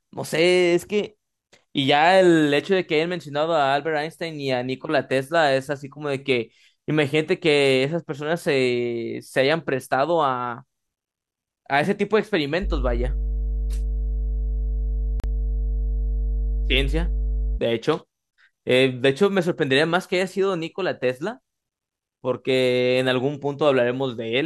No sé, es que... Y ya el hecho de que hayan mencionado a Albert Einstein y a Nikola Tesla es así como de que, imagínate que esas personas se, se hayan prestado a a ese tipo de experimentos, vaya, ciencia, de hecho. Eh, de hecho, me sorprendería más que haya sido Nikola Tesla, porque en algún punto hablaremos de